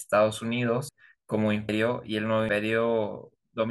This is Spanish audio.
Estados Unidos como imperio y el nuevo imperio